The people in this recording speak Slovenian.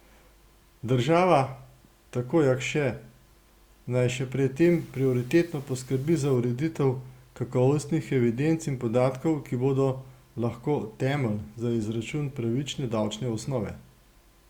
Država, tako Jakše, naj še pred tem prioritetno poskrbi za ureditev kakovostnih evidenc in podatkov, ki bodo lahko temelj za izračun pravične davčne osnove.